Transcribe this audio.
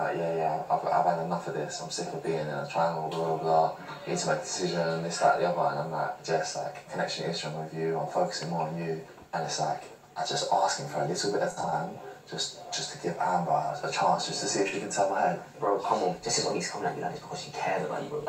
like, yeah, yeah, I've, I've had enough of this. I'm sick of being in a triangle, blah, blah, blah. need to make a decision, and this, that, the other. And I'm like, just like, connection is strong with you. I'm focusing more on you. And it's like, I'm just asking for a little bit of time just just to give Amber a chance, just to see if she can tell my head. Bro, come on. This is why he's coming at you like this, because she cares about you, bro.